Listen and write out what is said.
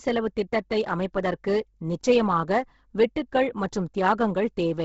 செலவுத் திட்டத்தை அமைப்பதற்கு நிச்சயமாக வெட்டுக்கள் மற்றும் தியாகங்கள் தேவை.